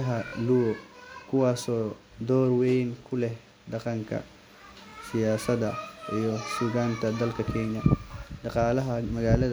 Luo, kuwaasoo door weyn ku leh dhaqanka, siyaasadda iyo suugaanta dalka Kenya. Dhaqaalaha magaalada